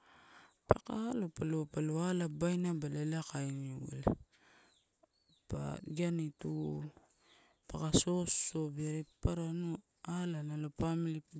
paka alopalo. Ala, babainaba ela kainiuwa, pa igani tu, paka sosobi are papara ala ela pamili podoi